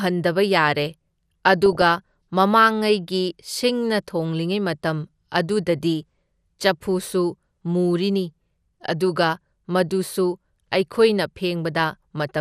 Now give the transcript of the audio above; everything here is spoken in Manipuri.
ꯃꯨꯍꯟꯗꯕ ꯌꯥꯔꯦ, ꯑꯗꯨꯒ ꯃꯃꯥꯡꯉꯩꯒꯤ ꯁꯤꯡꯅ ꯊꯣꯡꯂꯤꯉꯩ ꯃꯇꯝ ꯑꯗꯨꯗꯗꯤ ꯆꯐꯨꯁꯨ ꯃꯨꯔꯤꯅꯤ ꯑꯗꯨꯒ ꯃꯗꯨꯁꯨ ꯑꯩꯈꯣꯏꯅ ꯐꯦꯡꯕꯗ ꯃꯇꯝ